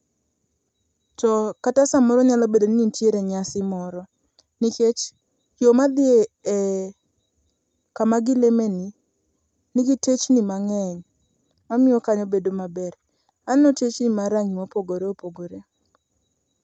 to kata samoro nyalo bedo ni ntiere nyasi moro nikech yo madhi e kama gilemeni nigi techni mang'eny mamiyo kanyo bedo maber. Aneno techni mag rangi mopogore opogore.